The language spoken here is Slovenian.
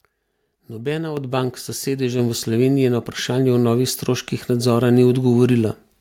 Nobena od bank s sedežem v Sloveniji na vprašanje o novih stroških nadzora ni odgovorila.